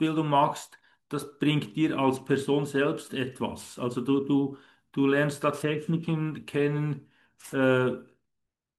machst, das bringt dir als Person selbst etwas. Also du, du, du lernst da Techniken kennen, äh,